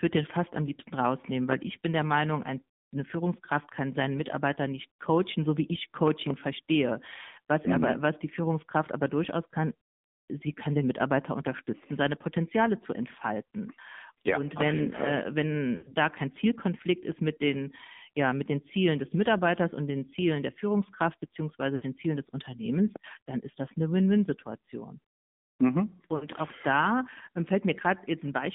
würde den fast am liebsten rausnehmen, weil ich bin der Meinung, ein eine Führungskraft kann seinen Mitarbeiter nicht coachen, so wie ich Coaching verstehe. Was mhm. aber, was die Führungskraft aber durchaus kann, sie kann den Mitarbeiter unterstützen, seine Potenziale zu entfalten. Ja, und wenn, äh, wenn da kein Zielkonflikt ist mit den, ja, mit den Zielen des Mitarbeiters und den Zielen der Führungskraft beziehungsweise den Zielen des Unternehmens, dann ist das eine Win-Win-Situation. Mhm. Und auch da ähm, fällt mir gerade jetzt ein Beispiel